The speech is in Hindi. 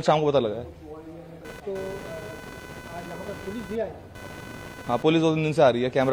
शाम को पता लगा है पुलिस भी आई हाँ पुलिस दो तीन दिन से आ रही है कैमरा